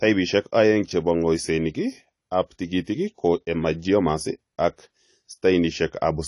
Taipisiek oeng' chebo ng'osenik ab tigitik ko hemangiomas ak stainisiek ab